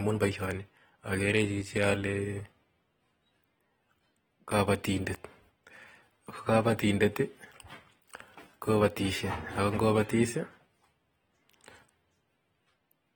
amun paishoni , agere chichi ale kapatindet ko kapatindet ii kopatishei ako ngopatis